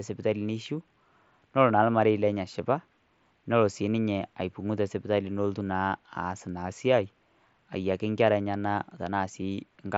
sipitali neishu, nelo naa olmarei lenye ashipa nelo naa aipung'u te sipitali nelotui naa aas naa esiai, ayaki inkera enyena tanaa sii